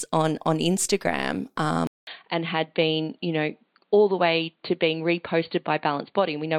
on on Instagram um, and had been you know all the way to being reposted by Balanced Body and we know